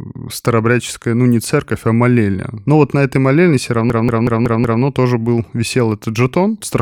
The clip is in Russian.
старобряческая, ну, не церковь, а молельня. Но вот на этой молельне все равно тоже был, висел этот жетон